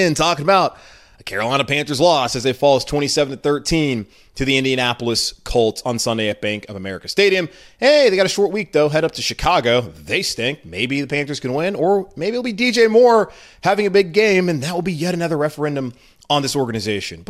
talking about a Carolina Panthers loss as they falls 27 to 13 to the Indianapolis Colts on Sunday at Bank of America Stadium. Hey, they got a short week though. Head up to Chicago. They stink. Maybe the Panthers can win, or maybe it'll be DJ Moore having a big game, and that will be yet another referendum on this organization.